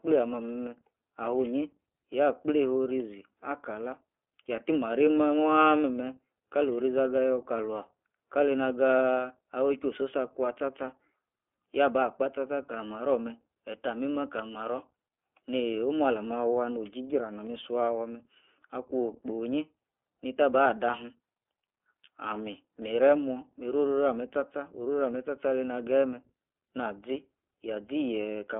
ah- meh- meh- meh. awinyi yah gblei ha orizi, akalah, yah ti marei eimah waah meh- meh kalorizi ah- gayor kalua. kalei nagaaaah aweiju- ososa akua- tcha-, yaba- kpah tcha- tcha kali- marror- or- meh ettah meimah kali marror niii- ornu alah- mah wah noh- jri- jra nami- suawan meh, akwonn- okpo inyi. nitta bah- danhi ami- mireh emuor. miroh oroah meh tcha- tcha. ororah- meh tcha- tcha aleina geyi- meh. nazi. yah- zi yeeeh kal-